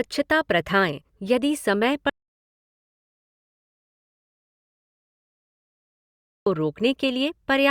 स्वच्छता प्रथाएँ, यदि समय पर को रोकने के लिए